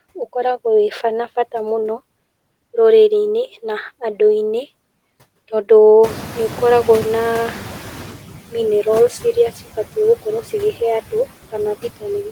ũkoragwo wĩna bata mũno rũrĩrĩ-inĩ na andũ-inĩ, tondũ nĩ ũkoragwo na minerals, iria cibatiĩ kũhe andũ kana vitamins